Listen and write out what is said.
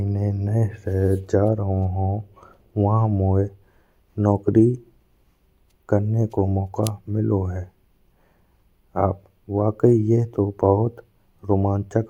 महीने नए शहर जा रहा हौं। वहाँ मोहें नौकरी करने को मौका मिल हैं। आप वाकई यह तो बहुत रोमांचक